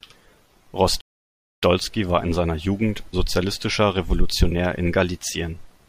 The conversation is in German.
Rosdolsky war in seiner Jugend sozialistischer Revolutionär in Galizien.